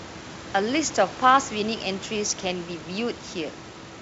a list of past winning entries can be viewed here